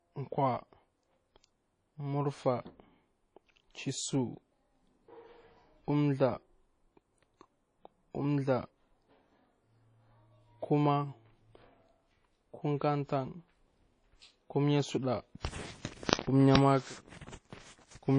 kwa, murfa, chisu, umthla, kuma, kunka than, kumnya suɗa, kunnnya makar, kum